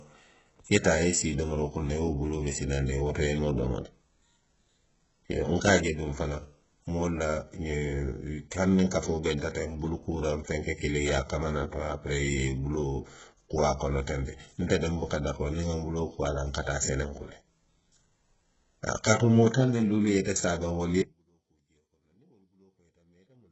i ye taa, i ye sii domoroo kuŋ na, i la wo buloo be sinandiŋ, woto i ye noo domo le. Iyoo, nka a je duŋ fanaŋ moolu la ňiŋ, hani niŋ kafoo benta. teŋ, bulu kuuraŋ fenke kiliŋ i ye a kama naŋ to, aperee i ye i buloo kuu a kono teŋ de. nte de nbuka dakoori, niŋ nŋa nbuloo kuu a la, nka taa a senenku le. haa, kaatu moo taŋ niŋ luulu ye ite saawaŋ, wolu